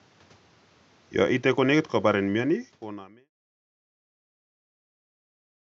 Yon ite konegit koparin mioni konmaen kotuitos oret ap